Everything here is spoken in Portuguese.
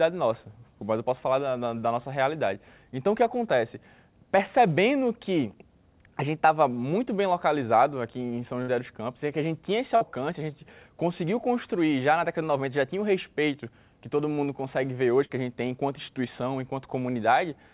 nossa, mas eu posso falar da, da, da nossa realidade. Então, o que acontece? Percebendo que a gente estava muito bem localizado aqui em São José dos Campos, e é que a gente tinha esse alcance, a gente conseguiu construir já na década de 90, já tinha o respeito que todo mundo consegue ver hoje, que a gente tem enquanto instituição, enquanto comunidade.